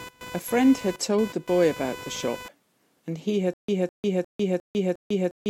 A friend had told the boy about the shop, and he had